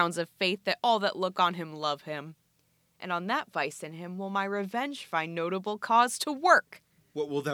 of faith that all that look on him love him. And on that vice in him will my revenge find notable cause to work. What wilt thou